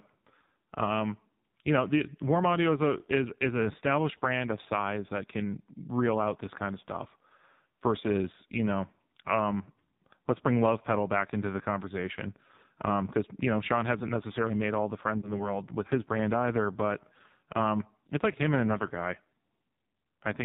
um, you know, the Warm Audio is a is is an established brand of size that can reel out this kind of stuff versus, you know, um, let's bring Love Pedal back into the conversation. because um, you know, Sean hasn't necessarily made all the friends world with his brand either, but um, it's like him and another guy. I think